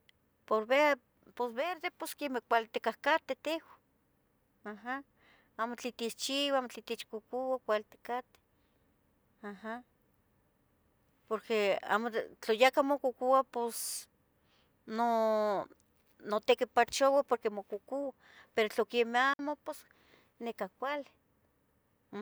chicuase, chicume, chicueyi, chicnabe, mahtlactle, ino once, ise